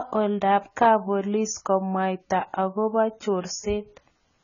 oldab kap polis kimwaita akobo chorset